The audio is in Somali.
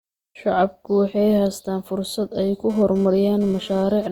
Shacabku waxay haystaan ??fursad ay ku horumariyaan mashaariic